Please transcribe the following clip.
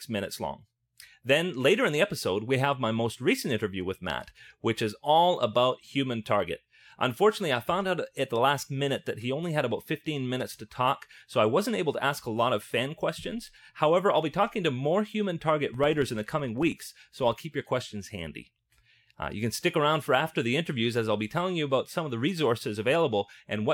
minutes long. Then later in the episode, we have my most recent interview with Matt, which is all about Human Target. Unfortunately, I found out at the last minute that he only had about 15 minutes to talk, so I wasn't able to ask a lot of fan questions. However, I'll be talking to more Human Target writers in the coming weeks, so I'll keep your questions handy. Uh, you can stick around for after the interviews as I'll be telling you about some of the resources available and what